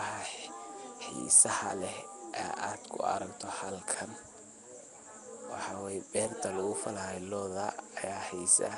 xiisaha leh ee aad kuaragto halkan, wa way berta lagufalayo looda aya xisaha